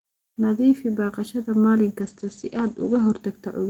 Nadiifi baqashada maalin kasta si aad uga hortagto